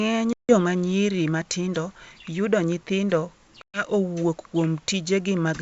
ng'eny joma nyiri matindo yudo nyithindo owuok kuom tije gi mag